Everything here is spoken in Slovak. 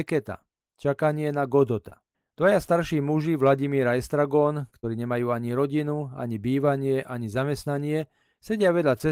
Becketa Čakanie na Godota. Dvaja starší muži, Vladimír Estragón, ktorí nemajú ani rodinu, ani bývanie, ani zamestnanie, sedia vedľa